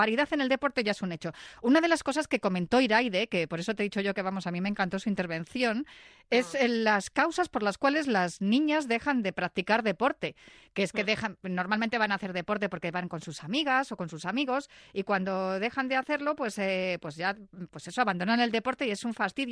paridad en el deporte ya es un hecho. Una de las cosas que comentó Iraide, que por eso te he dicho yo que vamos, a mí me encantó su intervención, es ah. las causas por las cuales las niñas dejan de practicar deporte, que es que ah. dejan, normalmente van a hacer deporte porque van con sus amigas o con sus amigos y cuando dejan de hacerlo, pues, eh, pues ya, pues eso, abandonan el deporte y es un fastidio.